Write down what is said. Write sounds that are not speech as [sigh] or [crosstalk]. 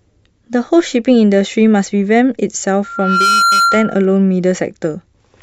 the whole shipping industry must revamp itself from being A standalone middle sector [noise]